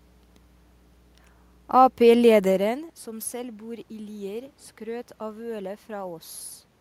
Ap-lederen, som selv bor i Lier, skrøt av ølet fra Aass.